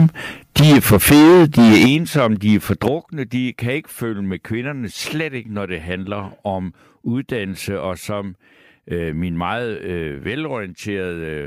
de er for fede, de er ensomme, de er for drukne, de kan ikke følge med kvinderne, slet ikke når det handler om uddannelse, og som øh, min meget øh, velorienterede øh,